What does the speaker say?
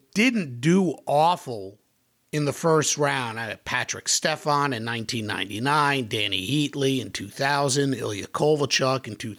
didn't do awful in the first round. I had Patrik Stefan in 1999, Dany Heatley in 2000, Ilya Kovalchuk in